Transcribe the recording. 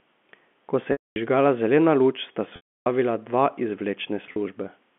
Ko se prižgala zelena luč, sta se ustavila dva iz vlečne službe.